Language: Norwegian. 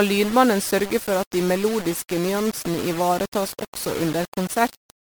lydmannen sørge for at de melodiske nyansene ivaretas også under konsert.